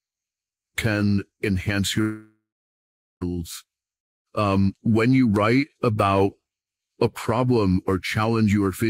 can enhance your skills. Um, when you write about a problem or challenge you are